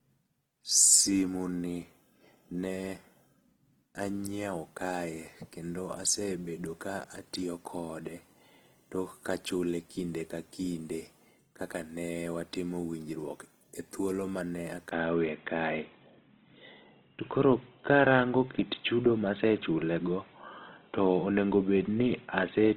Simu ni ne anyiewo kae, kendo asebedo ka atiyo kode tok ka achule kinde ka kinde kaka ne watimo winjruok e thuolo mane akawe kae. To koro, karango kit chudo ma ase chule go, to onego bed ni